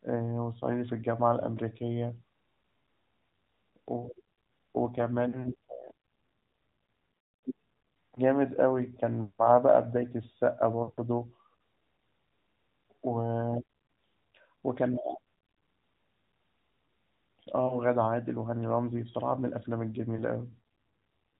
آه وصعيدي في الجامعه الامريكيه و... وكمان جامد قوي كان معاه بقى بدايه السقا برضه و... وكان اه وغادة عادل وهاني رمزي بصراحة من الأفلام الجميلة أوي